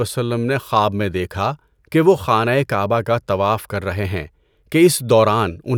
وسلم نے خواب میں دیکھا کہ وہ خانہ کعبہ کا طواف کر رہے ہیں کہ اس دوران انہیں